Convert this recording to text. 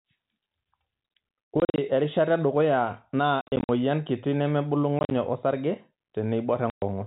Ore erishata edukuya naa emoyian kiti nemebulu ng'onyo osarge teneiborr enkongu.